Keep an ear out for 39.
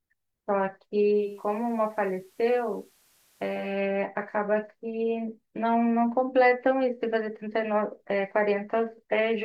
Só que como uma faleceu, é, acaba que não, não completam isso de fazer 39, é, 40 é,